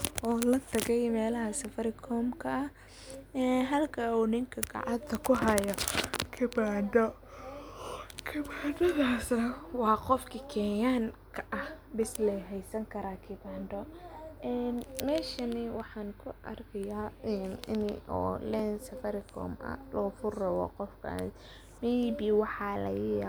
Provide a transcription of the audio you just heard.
oo latagay melaha safarikomka ah ee halka uu ninka gacanta kuhaayo kibando, kibandaasa wa qofki kenyanka ah bes Lee haysan karaa kibando, ee meshani waxan ku arkiya ini oo len safaricom loo fur rabo qofkan iyo waxaa lagayaba